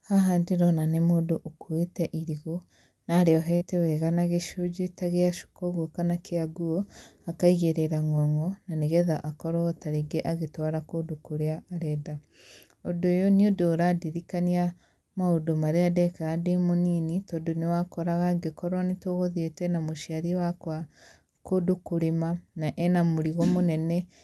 Haha ndĩrona nĩ mũndũ ũkuĩte irigũ na arĩohete wega na gĩcunjĩ gĩa cuka ũguo kana nguo akaigĩrĩra ng'ong'o na nĩgetha akorwo tarĩngĩ agĩtwara kũndũ kũrĩa arenda. Ũndũ ũyũ nĩ ũndũ ũrandirikania maũndũ maria ndekaga ndĩ mũnini, tondũ nĩ wakoraga angĩkorwo nĩ tũgũthiĩte na mũciari wakwa kũndũ kũrĩma na ena mũrigo mũnene